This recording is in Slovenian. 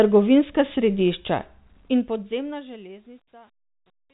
trgovinska središča in podzemna železnica so spet